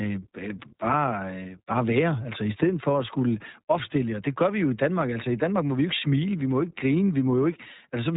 øh, øh, bare, øh, bare være. Altså i stedet for at skulle opstille, og det gør vi jo i Danmark. Altså i Danmark må vi jo ikke smile, vi må jo ikke grine, vi må jo ikke... Altså så